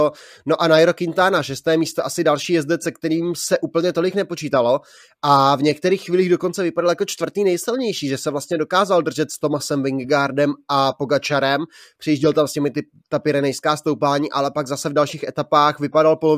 no a Nairo Quintana šesté místo, asi další jezdec, se kterým se úplně tolik nepočítalo, a v některých chvílích dokonce vypadal jako čtvrtý nejsilnější, že se vlastně dokázal držet s Tomasem Wingardem a Pogačarem, přijížděl tam s těmi ty, ta pirenejská stoupání, ale pak zase v dalších etapách vypadal